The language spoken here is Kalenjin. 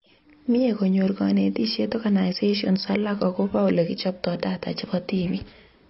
Mie konyor konetishet organisations alake akobo olekichoptoi data chebo tibiik